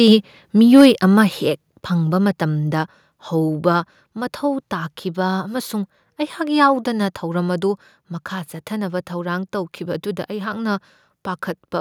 ꯑꯁꯤ ꯃꯤꯑꯣꯏ ꯑꯃ ꯍꯦꯛ ꯐꯪꯕ ꯃꯇꯝꯗ ꯍꯧꯕ ꯃꯊꯧ ꯇꯥꯈꯤꯕ ꯑꯃꯁꯨꯡ ꯑꯩꯍꯥꯛ ꯌꯥꯎꯗꯅ ꯊꯧꯔꯝ ꯑꯗꯨ ꯃꯈꯥ ꯆꯠꯊꯅꯕ ꯊꯧꯔꯥꯡ ꯇꯧꯈꯤꯕ ꯑꯗꯨꯗ ꯑꯩꯍꯥꯛꯅ ꯄꯥꯈꯠꯄ